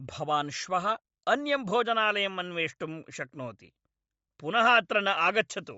भवान् श्वः अन्यं भोजनालयम् अन्वेष्टुं शक्नोति। पुनः अत्र न आगच्छतु।